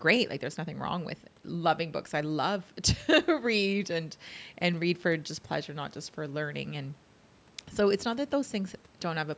great. Like there's nothing wrong with loving books. I love to read and and read for just pleasure, not just for learning. And so it's not that those things don't have a